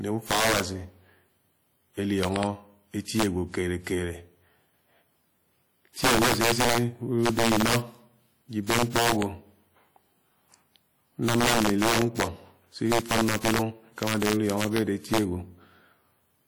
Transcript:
né ufọ́k Àwàsí elióngó eti ágwo kélé-kélé. Eti ágwo àsésinè àlùidéhé inọ́, ùjié mkṕo ágwo ùnámá mmé eliók mkpó silifóngó ki-iluñg ekámá atè elióngó ké adé eti ágwó,